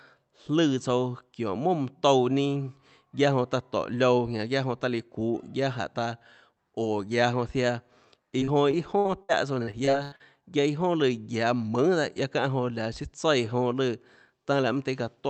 lùâ jonã jlùã tsouã monà mønã touã ninâ guiaâ jonã taã tóhå lioã ninâ jonã taã líã çuuhå jánhå taã óå guiaå jonã ziaã iã jonã iâ jonà tiahå tsouã nénå guiaâ guiaâ iâ jonà lùã guiaå mønhà guiaâ çánhã jonã chiâ tsaíã jonã lùã tanâ laã mønâ tøhê çaã tóhã